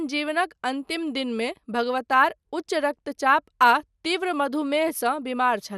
जीवनक अन्तिम दिनमे, भगवतार उच्च रक्तचाप आ तीव्र मधुमेह सँ बीमार